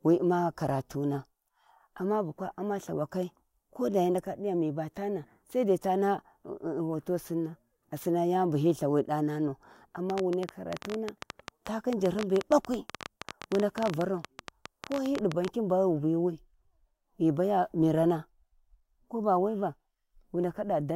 wi umma karatuna, umum bu kwa umum lthawakhi koda hi ndaka diva ni batana saidai tana hoto sinna, a siuna a siuna nanano amma wuni karatuna takan jarun bai baƙwai wunaka varau ko hidi bankin bawwu biwi ghi baya mirana babu ndaka